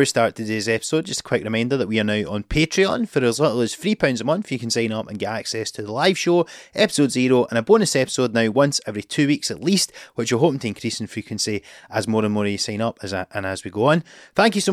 start today's episode, just a quick reminder that we are now on Patreon for as little as £3 a month. You can sign up and get access to the live show, episode zero, and a bonus episode now once every two weeks at least, which we're hoping to increase in frequency as more and more you sign up as a, and as we go on. Thank you so